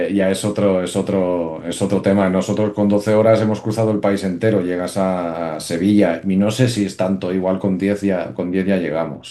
ya es otro, es otro, es otro tema. Nosotros con 12 horas hemos cruzado el país entero, llegas a, a Sevilla y no sé si es tanto, igual con 10 ya, con 10 ya llegamos.